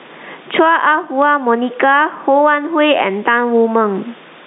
Chua Ah Huwa Monica Ho Wan Hui and Tan Wu Meng